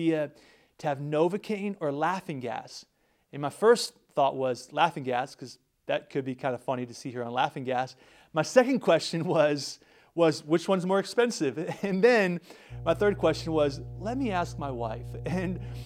to have Novocaine or laughing gas? And my first thought was laughing gas, because that could be kind of funny to see her on laughing gas. My second question was, was which one's more expensive? And then my third question was, let me ask my wife. And,